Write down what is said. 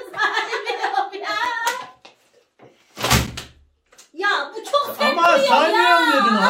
saymıyorum ya. Ya bu çok sen Ama saymıyorum dedin